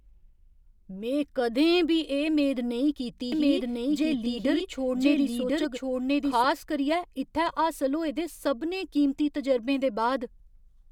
में कदें बी एह् मेद नेईं कीती ही जे लीडर छोड़ने दी सोचग, खास करियै इत्थै हासल होए दे सभनें कीमती तजुर्बें दे बाद।